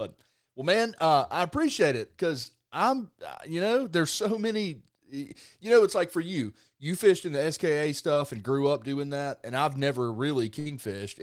But well, man, uh, I appreciate it because I'm, uh, you know, there's so many. You know, it's like for you, you fished in the SKA stuff and grew up doing that, and I've never really kingfished,